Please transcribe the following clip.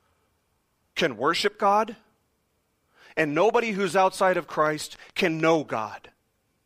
can worship God, and nobody who's outside of Christ can know God.